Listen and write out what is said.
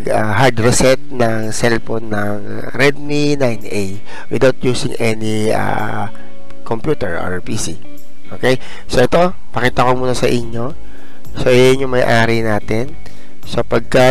uh, hard reset ng cellphone ng Redmi 9A without using any uh, computer or PC. Okay? So ito, pakita ko muna sa inyo So, ayan yung may-ari natin. So, pagka